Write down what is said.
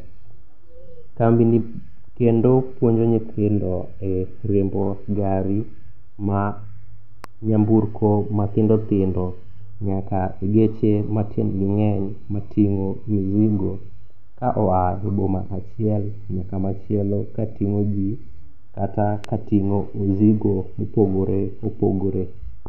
Kambi ni kendo puonjo nyithindo e riembo gari ma nyamburko ma tindo tindo nyaka geche matiend gi ng'eny matingo misigo ka oa e boma achiel nyaka machielo kating'o ji kata katingo misigo mopogore opogore.